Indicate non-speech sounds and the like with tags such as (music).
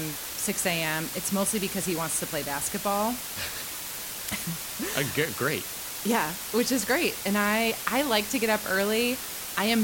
6 a.m. It's mostly because he wants to play basketball. (laughs) (laughs) Uh, great. Yeah, which is great. And I I like to get up early. I am